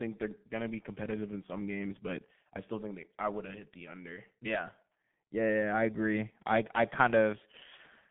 think they're going to be competitive in some games, but I still think that I would have hit the under. Yeah. yeah. Yeah, I agree. I, I kind of,